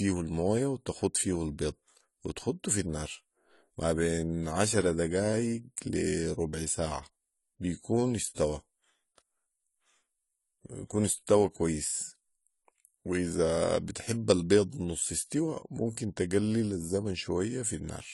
فيه المويه وتخت فيه البيض وتخته في النار مابين عشره دقايق لي ربع ساعه، بيكون استوي بيكون استوي كويس واذا بتحب البيض نص استوي ممكن تقلل الزمن شويه في النار